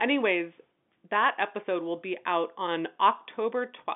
Anyways, that episode will be out on October 12th.